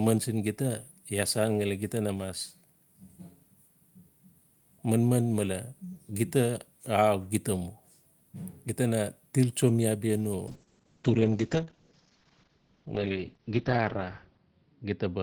man siin gita. ia san ngali gita na mas manman male gita axap gita mu. gita na till tsomi abia no turan gita ngali gita arara gita ba